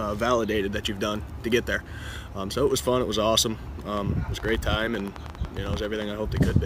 uh, validated that you've done to get there. Um, so it was fun. It was awesome. Um, it was a great time, and you know, it was everything I hoped it could be.